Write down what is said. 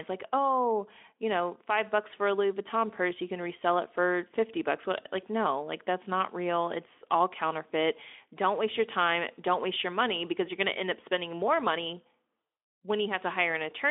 It's like, oh, you know, five bucks for a Louis Vuitton purse, you can resell it for 50 bucks. What, like, no, like, that's not real. It's all counterfeit. Don't waste your time. Don't waste your money because you're going to end up spending more money when you have to hire an attorney